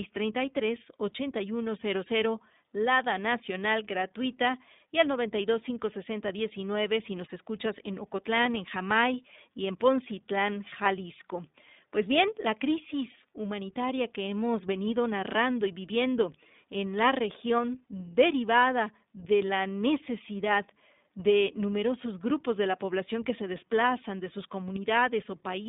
800-633-8100, Lada Nacional Gratuita y al 9256019 si nos escuchas en Ocotlán, en Jamay y en Poncitlán, Jalisco. Pues bien, la crisis humanitaria que hemos venido narrando y viviendo en la región derivada de la necesidad de numerosos grupos de la población que se desplazan de sus comunidades o países